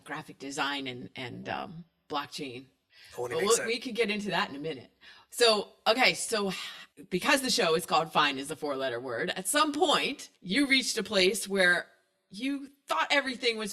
graphic design and and um, blockchain. Oh, well, we could get into that in a minute. So, okay, so because the show is called Fine is a four letter word, at some point you reached a place where you thought everything was